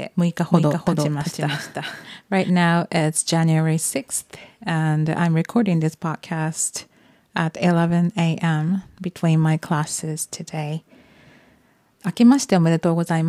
6日ほど経ちました。right now it's January 6th and I'm recording this podcast at 11 a.m. between my classes today. 明けましておめでとうござい